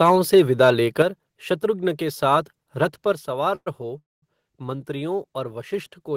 से विदा लेकर, शत्रुघ्न के साथ, रथ पर सवार हो, मन्त्रियों और वषिष्ठ को